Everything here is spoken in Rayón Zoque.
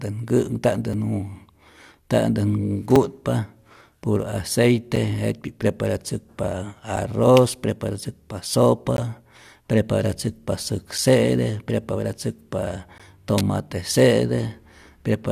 nkä' nta'tät nku nta'ntät nku'tpa, puro aceite jet'pi'k preparatzäkpa arroz, preparatzäkpa sopa, preparatzäkpa säk se'te, preparatzäkpa tomate se'te,